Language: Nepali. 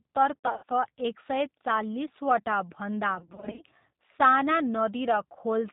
उत्तरतर्फ एक सय चालिसवटा भन्दा बढी साना नदी र खोल्छा